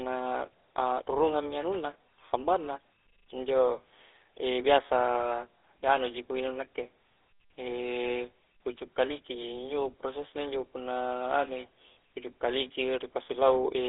punna akrurungang mi anunna hambang na, injo biasa anuji ku inung nakke pucuk kaliki ji, injo prosesna injo punna anui, pucuk kaliki ji ripasilauk